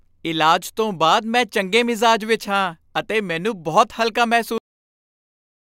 ਇਲਾਜ ਤੋਂ ਬਾਅਦ ਮੈਂ ਚੰਗੇ ਮਿਜ਼ਾਜ ਵਿੱਚ ਹਾਂ ਅਤੇ ਮੈਨੂੰ ਬਹੁਤ ਹਲਕਾ ਮਹਿਸੂਸ